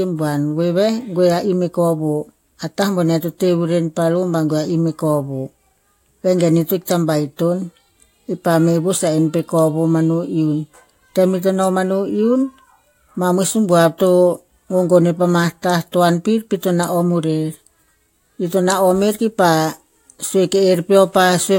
buan, "weweh gue a im e kovo a tah boneh to teh vuren pa law ba gue a im e kovo." Vengen ito ikta baiton, kipa meh vos e kovo manu iun. Tem ito no manu iun, mamoi sumbuav to gon ama pa ta toan pin pi to na- om irer. I to na'om er kipa sue ke er peo pa sue